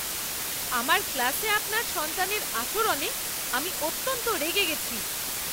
আমার ক্লাসে আপনার সন্তানের আচরণে আমি অত্যন্ত রেগে গেছি!